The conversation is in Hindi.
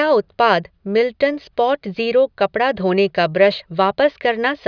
उत्पाद मिल्टन स्पॉटज़ीरो कपड़ा धोने का ब्रश वापस करना